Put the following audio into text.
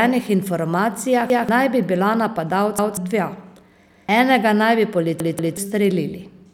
informacijah naj bi bila napadalca dva, enega naj bi policisti ustrelili.